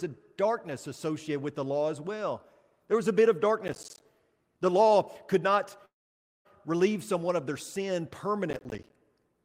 a darkness associated with the law as well. There was a bit of darkness. The law could not relieve someone of their sin permanently.